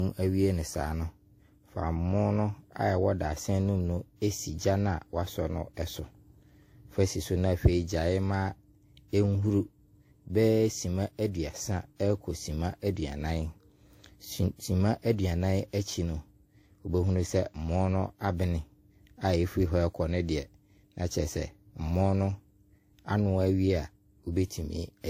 awei no saa no, fa ɛmo no a ɛwɔ dasene no mu no si gya na wasɔ no so. Fa si so na afei gyae ma ɛhuru bɛyɛ sima aduasa ɛkɔ aduanan. Sima aduanan akyi no, wobɛhunu sɛ ɛmo no aben a ɛfiri hɔ ɛkɔ no deɛ na kyerɛ sɛ ɛmo no anoa awei a wobɛtumi